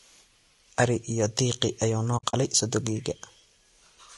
Ari iyo diiqii ayuu noo qalay sodogeyga